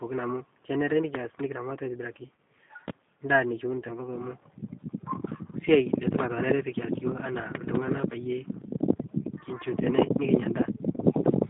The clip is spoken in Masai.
pookin amu kenare nikias nikiramat aitibiraki ndaa nikiun tenkop amu siai letipat lonare pekias iyiok anaa iltung'ana peyie kinchu tene nekinya ndaa